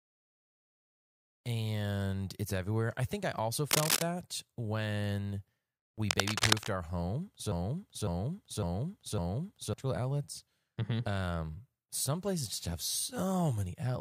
and it's everywhere. I think I also felt that when we baby proofed our home so electrical outlets. Mhm. Um, some places just have so many